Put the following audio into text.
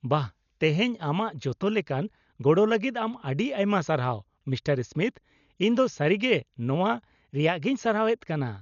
ᱵᱟᱦ, ᱛᱮᱦᱮᱧ ᱟᱢᱟᱜ ᱡᱚᱛᱚ ᱞᱮᱠᱟᱱ ᱜᱚᱲᱚ ᱞᱟᱹᱜᱤᱫ ᱟᱢ ᱟᱹᱰᱤ ᱟᱭᱢᱟ ᱥᱟᱨᱦᱟᱣ, ᱢᱤᱥᱴᱟᱨ ᱥᱢᱤᱛᱷ ᱾ ᱤᱧ ᱫᱚ ᱥᱟᱹᱨᱤᱜᱮ ᱱᱚᱣᱟ ᱨᱮᱭᱟᱜᱤᱧ ᱥᱟᱨᱦᱟᱣᱮᱫ ᱠᱟᱱᱟ